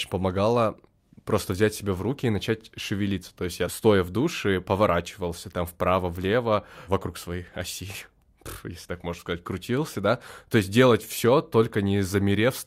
помогало просто взять себя в руки и начать шевелиться. То есть я, стоя в душе, поворачивался там вправо-влево вокруг своей оси, если так можно сказать, крутился, да. То есть делать все, только не замерев